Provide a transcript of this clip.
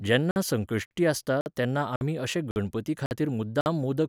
जेन्ना संकश्टी आसता तेन्ना आमी अशे गणपतीखातीर मुद्दम मोदक